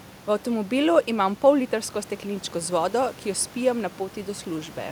V avtomobilu imam pollitrsko stekleničko z vodo, ki jo spijem na poti do službe.